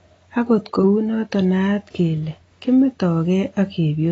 Agot kounoto naanat kele kimettoge ak chepyosok